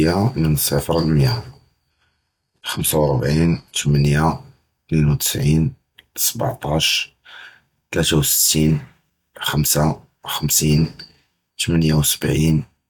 מִן סֵפֶר לְמִיַה, חֻמְסָה וְרְבְעִין תְמְנִיָּה אִתְנֵין וְתִשְעִין סְבַעְטַאש תְלָאתָה וְשִשְתְּשִין חֻמְסָה חֻמְשִין תְמְנִיָּה וְסְבְעִין